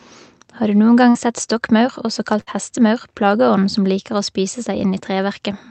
Har du noen gang sett stokkmaur, også kalt hestemaur, plageånden som liker å spise seg inn i treverket?